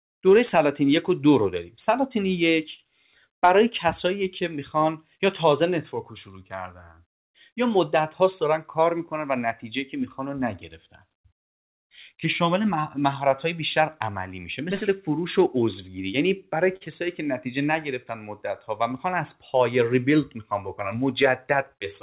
دوره سلاتین یک و دو رو داریم سلاتین یک برای کسایی که میخوان یا تازه نتورک رو شروع کردن یا مدت هاست دارن کار میکنن و نتیجه که میخوان رو نگرفتن که شامل مهارت های بیشتر عملی میشه مثل فروش و عضوگیری یعنی برای کسایی که نتیجه نگرفتن مدت ها و میخوان از پای ریبیلد میخوان بکنن مجدد